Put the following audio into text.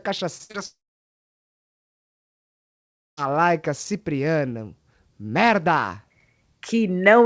Cachaceira Malaica Cipriano. Merda! Que não